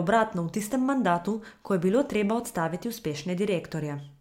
obratno v tistem mandatu, ko je bilo treba odstaviti uspešne direktorje.